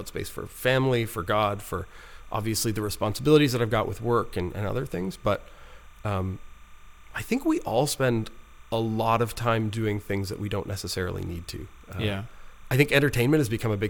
out space for family for god for obviously the responsibilities that i've got with work and, and other things but um, i think we all spend a lot of time doing things that we don't necessarily need to uh, yeah I think entertainment has become a big